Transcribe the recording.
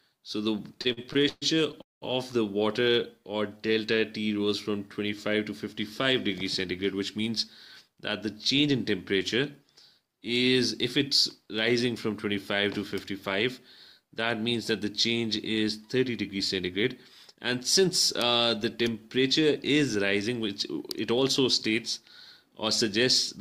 so the temperature of the water or delta T rose from 25 to 55 degrees centigrade, which means that the change in temperature is if it's rising from 25 to 55, that means that the change is 30 degrees centigrade. And since uh, the temperature is rising, which it also states or suggests